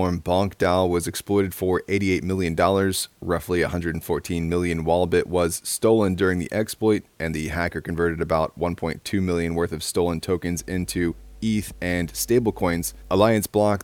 BonqDAO was exploited for $88 million. Roughly 114 million WALBT was stolen during the exploit, and the hacker converted about 1.2 million worth of stolen tokens into ETH, and stablecoins. Alliance Block,